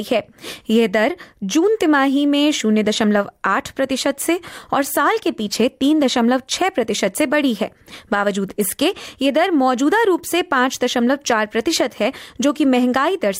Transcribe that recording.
है यह दर जून तिमाही में शून्य दशमलव आठ प्रतिशत से और साल के पीछे तीन दशमलव छह प्रतिशत से बढ़ी है बावजूद इसके ये दर मौजूदा रूप से पांच दशमलव चार प्रतिशत है जो कि महंगाई दर